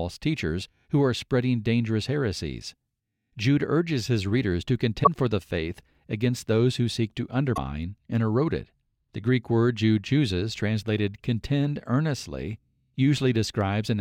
teachers who are spreading dangerous heresies. Jude urges his readers to contend for the faith against those who seek to undermine and erode it. The Greek word Jude chooses, translated contend earnestly, usually describes an